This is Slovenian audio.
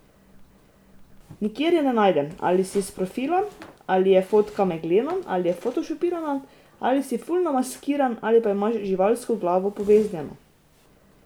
Nikjer je ne najdem, ali si s profila, ali je fotka meglena ali je fotošopirana, ali si ful namaskiran, ali pa imaš živalsko glavo poveznjeno ...